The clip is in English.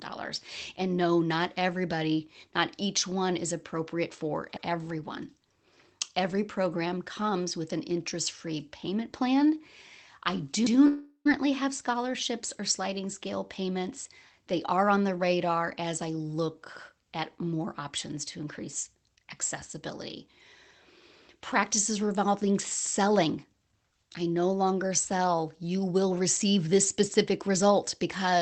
And no, not everybody, not each one is appropriate for everyone. Every program comes with an interest free payment plan. I do currently have scholarships or sliding scale payments. They are on the radar as I look at more options to increase accessibility. Practices revolving selling I no longer sell, you will receive this specific result because